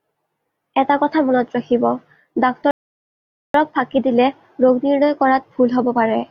এটা কথা মনত ৰাখিব, ডাক্তৰক ফাকি দিলে ৰোগ-নিৰ্ণয় কৰাত ভুল হ'ব পাৰে।